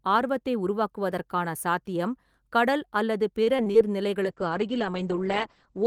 ஆர்வத்தை உருவாக்குவதற்கான சாத்தியம் கடல் அல்லது பிற நீர்நிலைகளுக்கு அருகில் அமைந்துள்ள